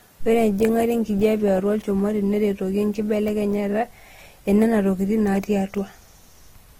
Ore enjing'ata enkijiape atua olchumati neretoki enkibelekenyata enenatokitin natii atua.